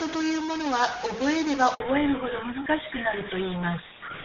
というものは、覚えれば覚えるほど、難しくなるといいます。